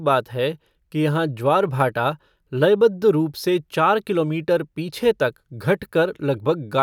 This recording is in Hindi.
बात है कि यहाँ ज्वार भाटा लयबद्ध रूप से चार किलोमीटर पीछे तक घट कर लगभग